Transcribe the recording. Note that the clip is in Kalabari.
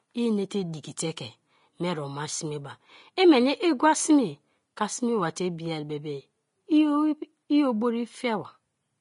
inete diki te ke ma erema sme ba; i nweni igwa sime ke a sme bate miea bebe-e i obori fe ba,